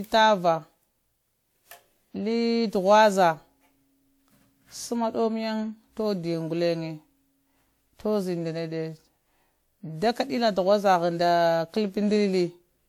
tavah li tighwaza səma dommanyin toddiyəŋ gulleŋ tughwazayiŋ nda nede ɗaddaka dila tohazaha nda tughwaza kəlpha ŋ ɗili.